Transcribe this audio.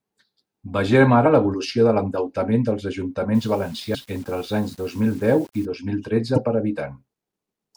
Vegem ara l'evolució de l'endeutament dels ajuntaments valencians entre els anys dos mil deu i dos mil tretze per habitant.